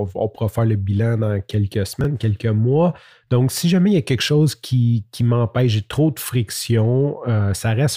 on, pourra faire le bilan dans quelques semaines, quelques mois. Donc, si jamais il y a quelque chose qui, m'empêche, j'ai trop de friction, euh, ça reste